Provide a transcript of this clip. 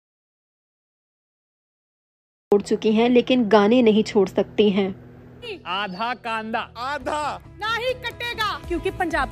छोड़ चुकी हैं लेकिन गाने नहीं छोड़ सकती हैं नहीं आधा कांदा आधा ना ही कटेगा क्योंकि पंजाब